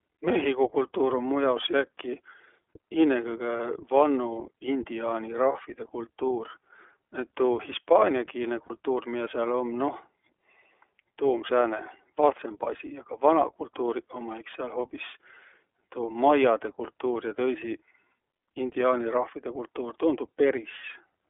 Mehhigo kultuur um mu jaos jälki innekõgõ vannu indiaani rahvidõ kultuur. Et tuu hispaaniakiilne kultuur, miä sääl um, noh, tuu um sääne vahtsõmb asi, a vanaq kultuuriq ummaq iks sääl hoobis tuu maiadõ kultuuri ja tõisi indiaani rahvidõ kultuur. Tuu um tuu peris.